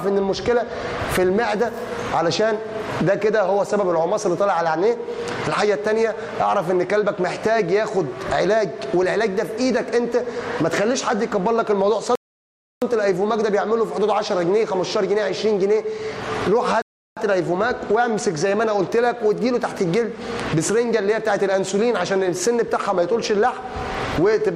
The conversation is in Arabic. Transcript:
ان المشكله في المعده علشان ده كده هو سبب العماص اللي طالع على عينيه الحاجه الثانيه اعرف ان كلبك محتاج ياخد علاج والعلاج ده في ايدك انت ما تخليش حد يكبر لك الموضوع سنت الايفوماك ده بيعمله في حدود 10 جنيه 15 جنيه 20 جنيه روح هات الايفوماك وامسك زي ما انا قلت لك واديله تحت الجلد بسرنجه اللي هي بتاعت الانسولين عشان السن بتاعها ما يطولش اللحم وتبقى